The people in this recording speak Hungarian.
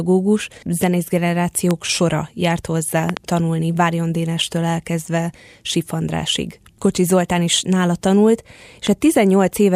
pedagógus. Zenész generációk sora járt hozzá tanulni Várjon Dénestől elkezdve Sifandrásig. Kocsi Zoltán is nála tanult, és a 18